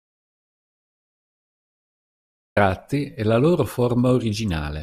tratti e la loro forma originale.